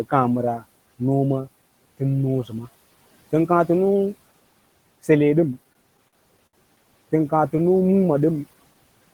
kaãməra nooma tən noosəma tən kaã tə noo sele dəən tən kaã tə noo muumaɗən